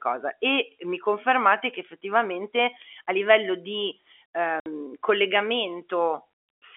qualcosa e mi confermate che effettivamente a livello di ehm, collegamento